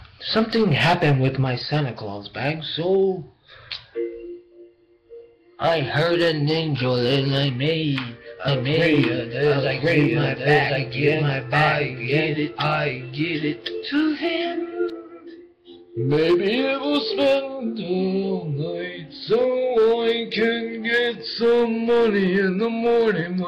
Something happened with my Santa Claus bag, so I heard an angel and I made a prayer that I get my back and I get it to him. Maybe I will spend all night so I can get some money in the morning